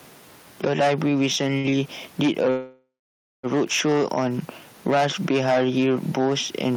the library recently did a roadshow on Rash Behari Bose and